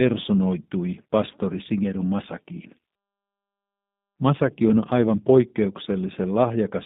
personoitui pastori Sigeru Masakiin. Masaki on aivan poikkeuksellisen lahjakas